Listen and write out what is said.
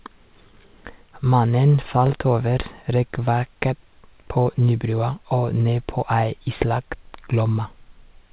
Mannen falt over rekkverket på Nybrua og ned på ei islagt Glomma.